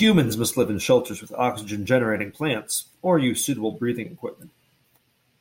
Humans must live in shelters with oxygen-generating plants, or use suitable breathing equipment.